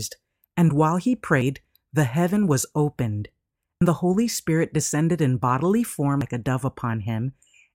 and while he prayed, the heaven was opened, and the Holy Spirit descended in bodily form like a dove upon him,